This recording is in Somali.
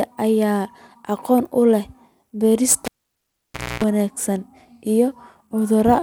ayaa aqoon u leh beerista wanaagsan, iyo cudurrada